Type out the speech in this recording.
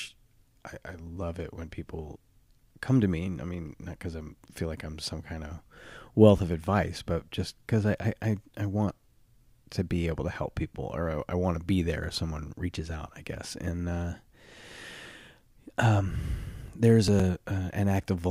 I, I love it when people come to me. I mean, not because I feel like I'm some kind of wealth of advice, but just because I, I, I, I want to be able to help people, or I, I want to be there if someone reaches out, I guess. And uh, um, there's a, a, an act of